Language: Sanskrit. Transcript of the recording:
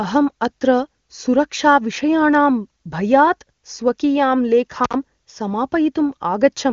अहम् अत्र सुरक्षाविषयाणां भयात् स्वकीयां लेखां समापयितुम् आगच्छम्।